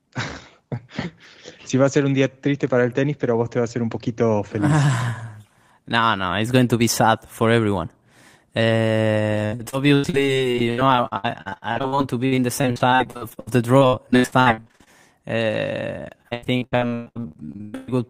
si va a ser un día triste para el tenis, pero vos te va a ser un poquito feliz. no, no, it's going to be sad for everyone. Uh, but obviously, you know, I, I, I don't want to be in the same side of, of the draw next time. Uh, I think I'm a very good